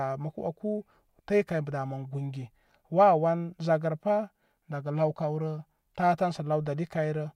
mə wəku təy da mən gungu wanə wan zagərəpa daga law kawrə tatan sə law daɗi kayrə